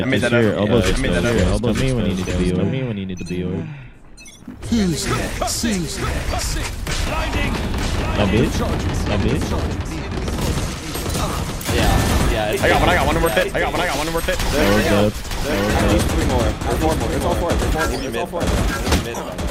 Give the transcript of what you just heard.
yeah. yeah. Uh, I made that your elbows exposed, guys. Tell me when you need to be over. Who's next? Blinding. That'd Yeah, yeah. I got one. I got one. Worth it. There we go. At least three more or four more. It's all four. Maybe mid by now.